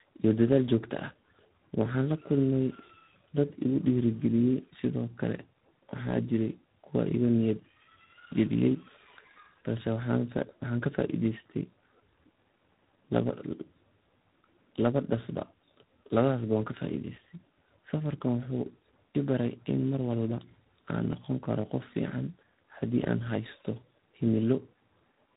iyo dadaal joogto ah. Waxaan la kulmay dad igu dhiirrigeliyay, sidoo kalena waxaa jiray kuwa iga niyad jebiyay balse waxaan ka faa’iidaystay labadaasba. Safarkan wuxuu i baray in mar walba aan noqon karo qof fiican haddii aan haysto himilo